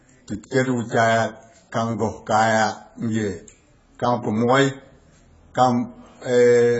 ti kya'at wukyaiyat kang ghos kaya ge, kang pi mwoghai kang